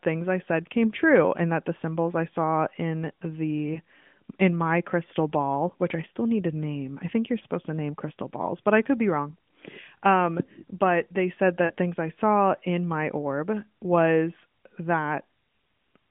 things I said came true and that the symbols I saw in the in my crystal ball, which I still need to name. I think you're supposed to name crystal balls, but I could be wrong. Um, but they said that things I saw in my orb was that